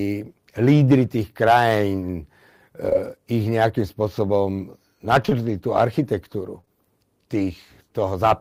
lídry tých krajín e, ich nejakým spôsobom načrtli tú architektúru tých, toho